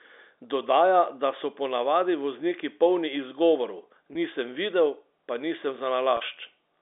Dodaja, da so po navadi vozniki polni izgovorov: "Nisem videl, pa nisem zanalašč.